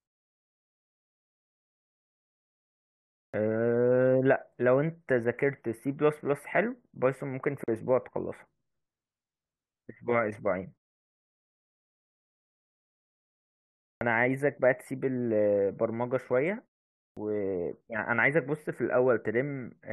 آه، لا لو انت ذاكرت سي بلس بلس حلو بايثون ممكن في اسبوع تخلصها اسبوع اسبوعين انا عايزك بقى تسيب البرمجة شوية و يعني انا عايزك بص في الاول تلم